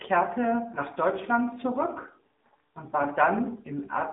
kehrte nach Deutschland zurück und war dann im